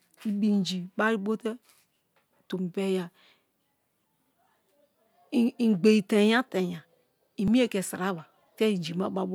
ibi inji bari bote tomi peiya igbei teinya tein i meme ke siraba te inji me baboba